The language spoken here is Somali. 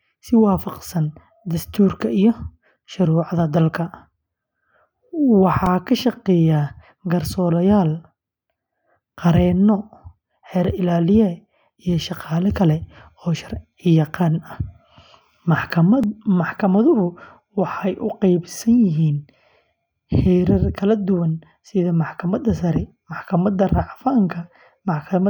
waafaqsan dastuurka iyo shuruucda dalka. Waxaa ka shaqeeya garsoorayaal, qareenno, xeer ilaaliye, iyo shaqaale kale oo sharciyaqaan ah. Maxkamaduhu waxay u qeybsan yihiin heerar kala duwan sida Maxkamadda Sare, Maxkamadda Rafcaanka, Maxkamadda